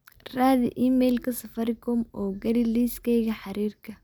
raadi iimaylka safaricom oo geli liiskayga xiriirka